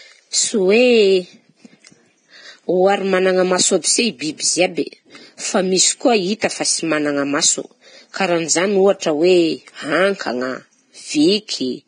Sy hoe ho ary managna maso aby si biby ziaby, fa misy koa hita fa sy managna maso karaha an'izany ohatra hoe hakagna, viky,